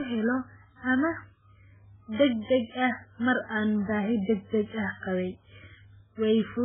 uheelo amah degdeg ah Mar an baahi degdeg ah qabay ,way fudud